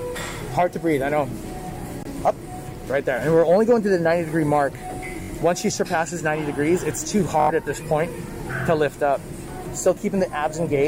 Hard to breathe, I know. Up, right there. And we're only going to the 90 degree mark. Once she surpasses 90 degrees, it's too hard at this point to lift up. Still keeping the abs engaged.